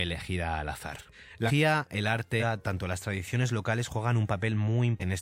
elegida al azar. La mitología, el arte, cultura, tanto las tradiciones locales juegan un papel muy en esta